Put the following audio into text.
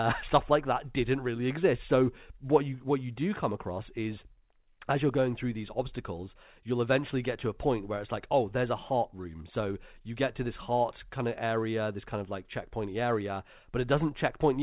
uh, stuff like that didn't really exist. So what you what you do come across is as you're going through these obstacles, you'll eventually get to a point where it's like, oh, there's a heart room. So you get to this heart kind of area, this kind of like checkpointy area, but it doesn't checkpoint